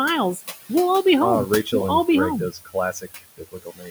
miles, we'll all be ah, home. Uh, Rachel we'll and Greg, home. those classic biblical names.